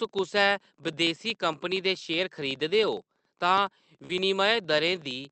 कुसै बदेसी कंपनी दे शेयर खरीददे ओ तां विनिमय दरें गी